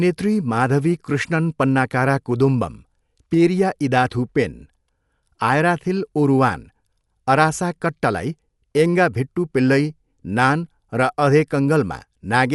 अभिनेत्री माधवी कृष्णन पन्नाकारा कुदुम्बम, पेरिया इदाथु पेन, आयराथिल ओरुवान, अरासा कट्टलाई, एङ्गा भिट्टू पिल्लई, नान र अधे कङ्गलमा